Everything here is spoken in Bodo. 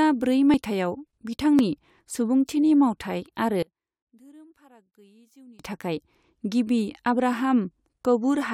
ब्रै माइथायाव बिथांनि सुबुंथिनि मावथाइ आरो धोरोम फाराग गैयै जिउनि थाखाय गिबि आब्राहाम क'वूर